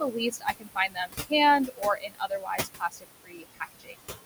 the least I can find them canned or in otherwise plastic free packaging.